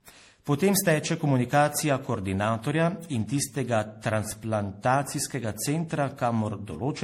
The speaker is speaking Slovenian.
Potem steče komunikacija koordinatorja in tistega transplantacijskega centra, kamor določen